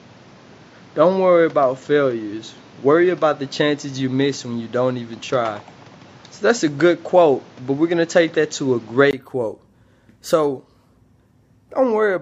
Don't worry about failures. Worry about the chances you miss when you don't even try. So that's a good quote, but we're going to take that to a great quote. So don't worry